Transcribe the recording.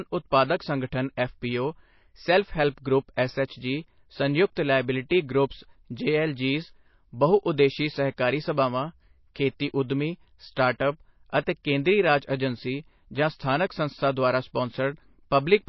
ਉਤਪਾਦਕ ਸੰਗਠਨ FPO, self help group SHG, ਸੰਯੁਕਤ ਲਾਇਬਿਲਿਟੀ ਗਰੁੱਪਸ ਜੇਐੱਲਜੀਜ਼, ਬਹੁ ਉਦੇਸ਼ੀ ਸਹਿਕਾਰੀ ਸਭਾਵਾਂ, ਖੇਤੀ ਉੱਦਮੀ, ਸਟਾਰਟ ਅੱਪਸ ਅਤੇ ਕੇਂਦਰੀ ਰਾਜ ਏਜੰਸੀ ਜਾਂ ਸਥਾਨਕ ਸੰਸਥਾ ਦੁਆਰਾ ਸਪੌਂਸਰਡ ਪਬਲਿਕ